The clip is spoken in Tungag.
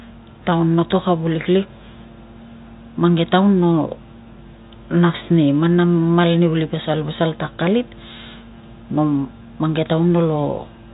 Taun noto kavuliklik mang ke taun no nas ni mamal ni uli pasal, pasal ta akalit mang ke taun nolo